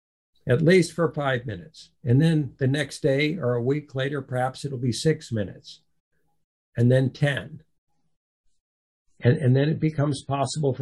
at least for five minutes. And then the next day or a week later, perhaps it'll be six minutes, and then 10. And, and then it becomes possible for